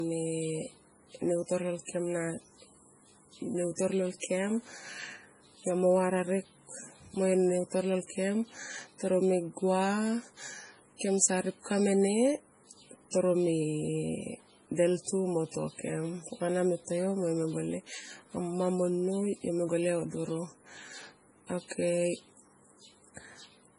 neutor lol kem mo va rarek mo neutor lol kem toro me gua kemsa ripka mene toro me deltu mo to kem. Pukana me to yo mo yo me gole amma mo nnou yo mo gole o doro. Ok